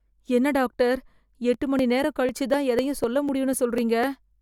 என்ன டாக்டர் எட்டு மணி நேரம் கழிச்சு தான் எதையும் சொல்ல முடியும்னு சொல்றீங்க